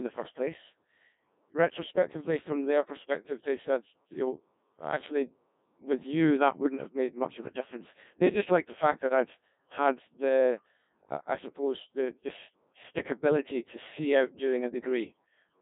in the first place retrospectively from their perspective they said you know actually with you that wouldn't have made much of a difference they just liked the fact that i'd had the I suppose, the the stickability to see out doing a degree.